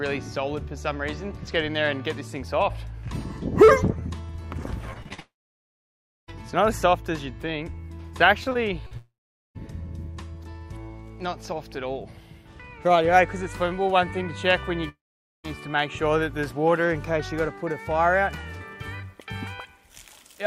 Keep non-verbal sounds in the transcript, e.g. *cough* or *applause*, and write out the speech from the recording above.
really solid for some reason. Let's get in there and get this thing soft. *laughs* it's not as soft as you'd think. It's actually not soft at all. Right, yeah, because it's flammable. one thing to check when you is to make sure that there's water in case you've got to put a fire out.